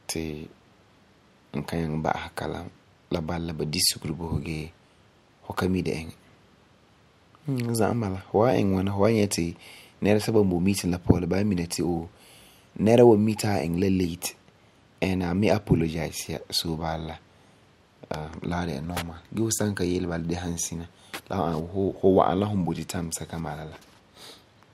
ka nyaŋɛ wa'am kalam la. za'a n bala, fu wa iŋɛ ŋwana nɛresɛba n boi meeting la puan ba wa mina ti ohh nɛra mi ti a iŋɛ la late and a miŋa apologize ya so bala la was dɛna normal. Gee fu san kabyele bala gee san zina la was ana wuu fu wa'am la fu boti time sɛka bala, la.